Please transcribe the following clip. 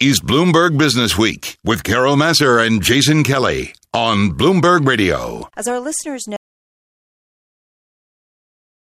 is Bloomberg Business Week with Carol Massar and Jason Kelly on Bloomberg Radio. As our listeners know,